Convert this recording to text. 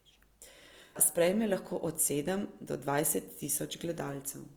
Sprejme lahko od sedem do dvajset tisoč gledalcev.